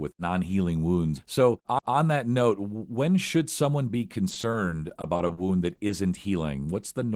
with non healing wounds. So, on that note, when should someone be concerned about a wound that isn't healing? What's the